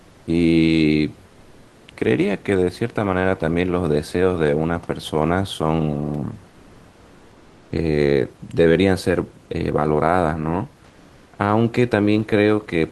Y creería que de cierta manera también los deseos de unas personas son, eh, deberían ser eh, valoradas, ¿no? Aunque también creo que,